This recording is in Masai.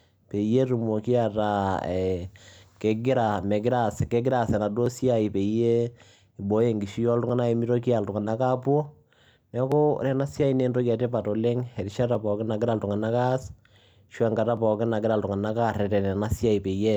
peyie etumoki aataa ee kegira megira aas kegira aas enaduo siai peyie ibooyo enkishui ooltung'anak peyie mitoki iltung'anak aapuo. Neeku ore ena siai nee entoki e tipat oleng' erishata pookin nagira iltung'anak aas ashu enkata pookin nagira iltung'anak aareren ena siai peyie